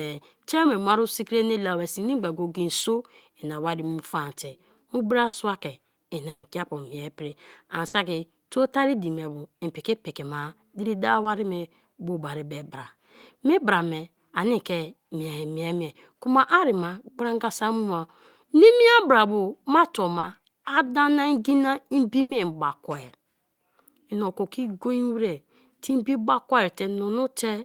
tre me imu arusikrine la ba saki inigba go-go-e iso ina wari mu faante mu brasua ke inangiapu mie prian saki tuo tarine me bu im piki piko ma diri dawo wari me bo baribe bra; me bra me ani ke miea mie mie kma arima gbara gan so a mua nimia bra bo ma tuoma a da na ngi na mbi miei i gbakwa ani oko ke i gin were te mbi gbakwa te nunu te.